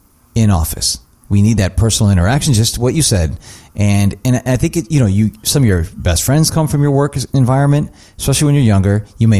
in office. We need that personal interaction, just what you said. And and I think it, you know you some of your best friends come from your work environment, especially when you're younger. You may